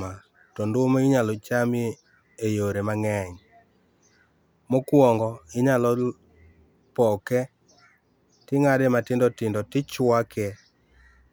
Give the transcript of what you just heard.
to nduma inyalo cham e yore mangeny, mokuongo inyalo poke tingade matindo tindo tichwake,